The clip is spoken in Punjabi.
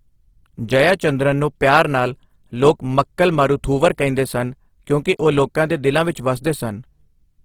ਜਯਾ ਚੰਦਰਨ ਨੂੰ ਪਿਆਰ ਨਾਲ ਲੋਕ ਮੱਕਲ ਮਾਰੂਥੂਵਰ ਕਹਿੰਦੇ ਸਨ, ਕਿਉਂਕਿ ਉਹ ਲੋਕਾਂ ਦੇ ਦਿਲਾਂ ਵਿੱਚ ਵਸਦੇ ਸਨ।